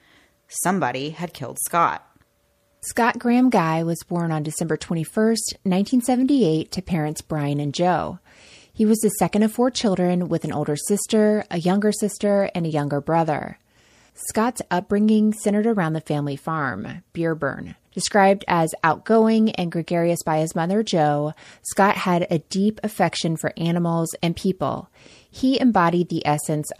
Somebody had killed Scott. Scott Graham Guy was born on December 21, 1978, to parents Brian and Jo. He was the second of four children with an older sister, a younger sister, and a younger brother. Scott's upbringing centered around the family farm, Byerburn. Described as outgoing and gregarious by his mother, Jo, Scott had a deep affection for animals and people. He embodied the essence